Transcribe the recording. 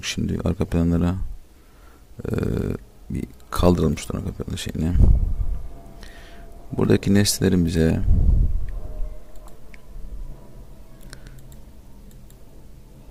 Şimdi arka planlara e, bir kaldıralım arka planı şeyini. Buradaki nesnelerimize